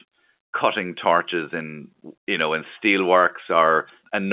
cutting torches in, you know, in steelworks or